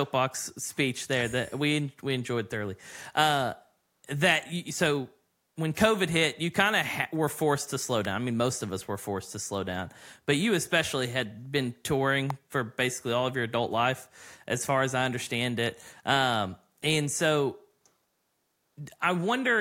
soapbox speech there that we we enjoyed thoroughly. Uh, that you, so when COVID hit, you kind of ha- were forced to slow down. I mean, most of us were forced to slow down, but you especially had been touring for basically all of your adult life, as far as I understand it. Um, and so I wonder